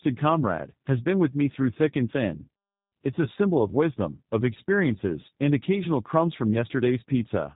comrade, has been with me through thick and thin. It's a symbol of wisdom, of experiences, and occasional crumbs from yesterday's pizza.